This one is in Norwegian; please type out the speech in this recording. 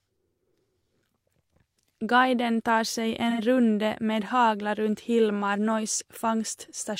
Guiden tar seg runde med hagla rundt Hilmar Nøis' fangststasjon.